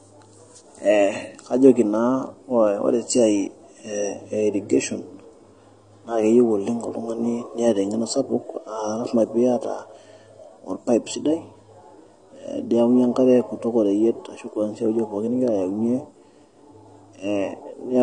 Kajoki naa ore esiai e irrigation keyieu oltung'ani niata eng'eno sapuk naa lasima pee iata orpaipe sidai ninyaunyie enkare kwanzia oreyiet ashu ewueji pookin nigira ayaunyie niyau